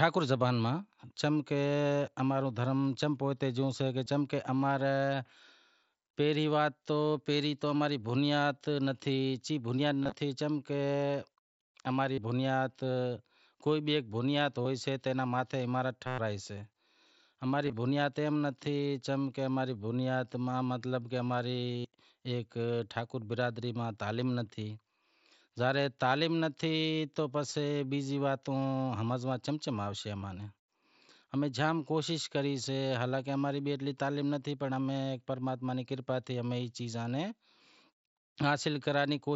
ٹھاکر زبان ما چمکہ امارو دھرم چم پوئتے گیو شئے چم امارے، پہریں وات ای کہ اماری بنیاد نتھی، بنیاد چم کہ کوئی بھی ہیک بنیاد ہوئسے تو ماتھے امارت ٹھورائیسے، اماری بنیاد چم نتھی کی اماری بناد ماۃ مطلب ہیک ٹھاکر برادری ماہ تعلیم نتھی، تعلیم نتھی تو بیزی واتوں ہمز میں چم آوشیں امارے۔ امیں زام کوشش کری سئے، چمکہ اماری اتلی تعلیم نتھی پر بھگوان ری کرپا سی، اما کن ای چیزاں ری حاصل کرنڑ ری